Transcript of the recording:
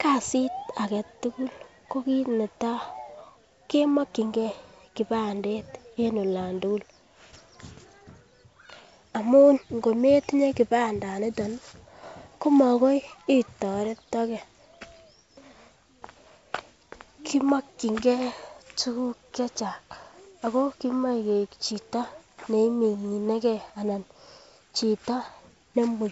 kasit aketugul ko kit netaa kemokyingee kipandet en olan tugul amun ngo metinye kipandaniton ih ko makoi itoretoke kimokyingee tuguk chechang ako kimoe keik chito neimingine gee ana chito